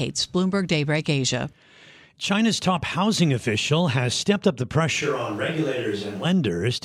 Cates, Bloomberg Daybreak Asia. China's top housing official has stepped up the pressure on regulators and lenders